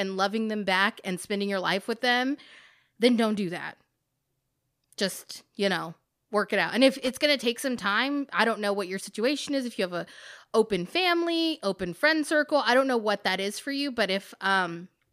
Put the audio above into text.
and loving them back and spending your life with them then don't do that just you know work it out. And if it's going to take some time, I don't know what your situation is. If you have a open family, open friend circle, I don't know what that is for you, but if um